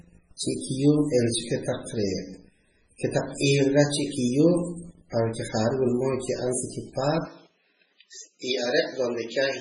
chi kiyuub' ilcha kotaq re' kotaq hilo reh chi kiyuub' para ke ja're' wula mood ki'an sa kipaat y are' donde keh